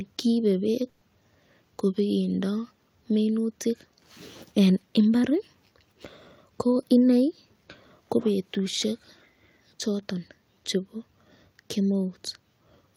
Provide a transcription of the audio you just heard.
kiibe beek kobeendo minutik en mbar koiney kobetusiek choton chebo kemeut